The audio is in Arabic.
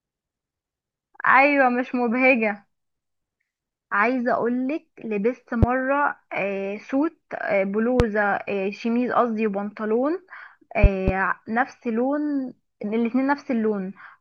ايوه مش مبهجه عايزه اقولك لبست مره آه سوت آه بلوزه آه شميز قصدي وبنطلون آه نفس لون الاتنين نفس اللون